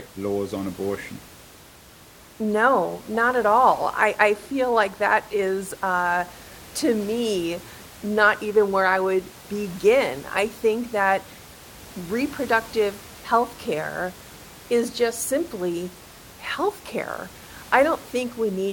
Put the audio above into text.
laws on abortion? No, not at all. I, I feel like that is, uh, to me, not even where I would begin. I think that reproductive health care is just simply healthcare. I don't think we need